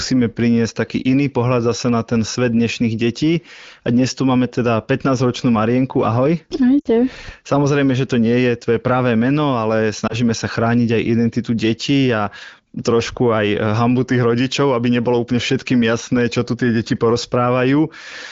skúsime priniesť taký iný pohľad zase na ten svet dnešných detí. A dnes tu máme teda 15-ročnú Marienku. Ahoj. Ahojte. Samozrejme, že to nie je tvoje práve meno, ale snažíme sa chrániť aj identitu detí a trošku aj e, hambu tých rodičov, aby nebolo úplne všetkým jasné, čo tu tie deti porozprávajú.